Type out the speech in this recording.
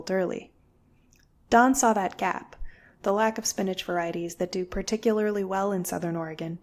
early. Don saw that gap, the lack of spinach varieties that do particularly well in southern Oregon,